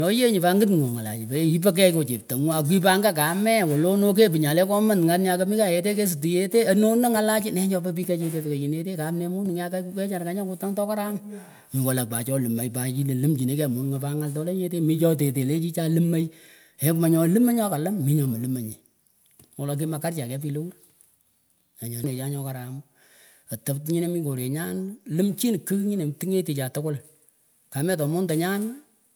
nyohyeh nyuh pat ngit nyoh ngalah chipahyeh yipakyeh ngoh cheptangwah kwipangah kahmeh wolono kepuh nyaleh komat nyah kemih kayeteh kasituh yeteh anah anah ngala chi nechopah pikahcheteh pah kanyineteh kamnee moningheh akyeh wechara kany kutang toh karam mih walak pat chah limay pat chih le limechinikeyh moningah pat ngala tolenyeteh michah cheteh leh chihchah limay ekhmonyeh limay nyoh kali minyoh mahlimanyeh wolo kimakarchah kyeh pich lewur nyokaram atap nyineh mikoreh nyah limchih kigh nyinah tingitichah tkwul kametoh mondanyah